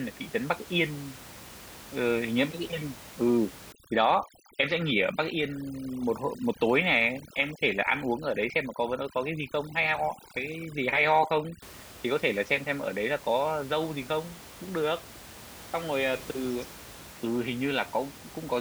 là thị trấn Bắc Yên, ừ, hình như Bắc Yên. Ừ, thì đó, em sẽ nghỉ ở Bắc Yên một hô- một tối này, em có thể là ăn uống ở đấy xem mà có vấn có cái gì không hay ho, cái gì hay ho không. Thì có thể là xem xem ở đấy là có dâu gì không cũng được xong rồi à, từ ừ, hình như là có cũng có